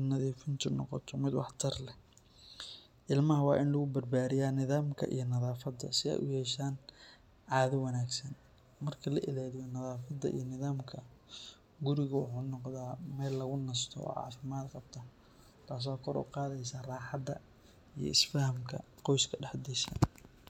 in nadiifintu noqoto mid waxtar leh. Ilmaha waa in lagu barbaariyaa nidaamka iyo nadaafadda si ay u yeeshaan caado wanaagsan. Marka la ilaaliyo nadaafadda iyo nidaamka, gurigu wuxuu noqdaa meel lagu nasto oo caafimaad qabta, taasoo kor u qaadaysa raaxada iyo isfahamka qoyska dhexdiisa.